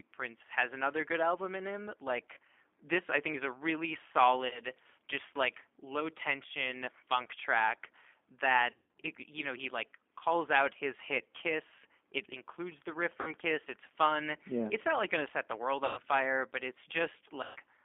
Prince has another good album in him like this I think is a really solid just like low tension funk track that it, you know he like calls out his hit Kiss it includes the riff from Kiss. It's fun. Yeah. It's not like going to set the world fire, but it's just like